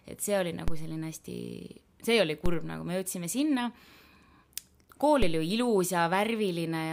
et see oli nagu selline hästi, see oli kurb, nagu me jõudsime sinna kool oli ju ilus ja värviline